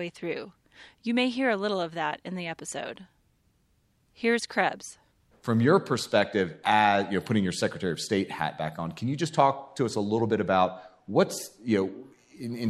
through. You may hear a little of that in the episode. Here's Krebs. From your perspective, as you know, putting your Secretary of State hat back on, can you just talk to us a little bit about what's you know in, in